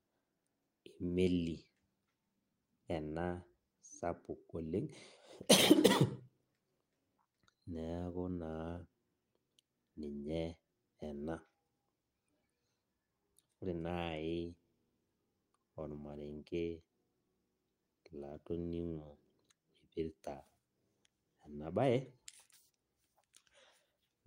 emeli sapuk oleng neaku na ninye ena ore naibormarenke latoningo naipirta enabae